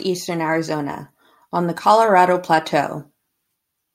northeastern Arizona on the Colorado Plateau.